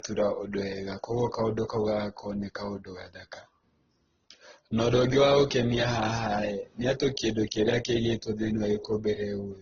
ũndũ wega koguo kaũndũ k au gagakorwo nĩ kaũndũ gathaka. Na ũndũ ũngĩ wa gũkenia haha nĩ atĩ kĩndũ kĩrĩa kĩigĩtwo thĩinĩ wa ikũmbĩ rĩu,